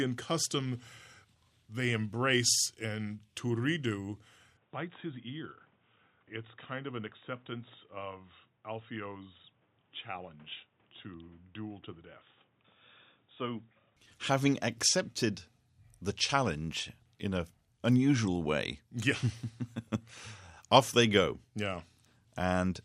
custom, they embrace and Turiddu bites his ear. It's kind of an acceptance of Alfio's challenge to duel to the death. So, having accepted the challenge in an unusual way, yeah, off they go. Yeah and